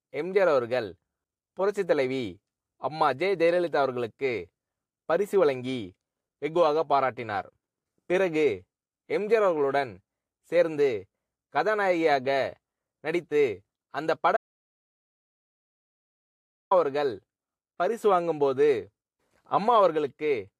எம்ஜிஆர் அவர்கள் புரட்சி தலைவி அம்மா ஜே ஜெயலலிதா அவர்களுக்கு பரிசு வழங்கி வெகுவாக பாராட்டினார் பிறகு எம்ஜிஆர் அவர்களுடன் சேர்ந்து கதாநாயகியாக நடித்து அந்த பட அவர்கள் பரிசு வாங்கும்போது அம்மா அவர்களுக்கு